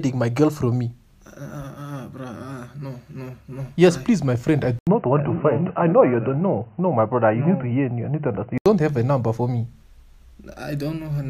my girl from me? Uh, uh, uh bro, uh, no, no, no. Yes, I, please, my friend. I do not want I to uh, fight. I know you don't know. No, my brother, you no. need to hear. You need to understand. You don't have a number for me. I don't know her